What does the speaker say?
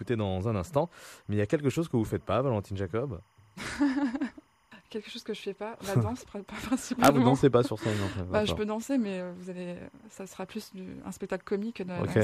dans un instant. Mais il y a quelque chose que vous faites pas, Valentine Jacob quelque chose que je fais pas, bah, la danse principalement. Ah, vous dansez pas sur scène bah, Je peux danser, mais euh, vous avez, ça sera plus un spectacle comique que